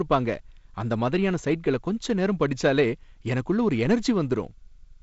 போட்டிருப்பாங்க, அந்த மாதிரியான சைட்கள கொஞ்ச நேரம் படிச்சாலே எனக்குள்ள ஒரு எனர்ஜி வந்துரும்.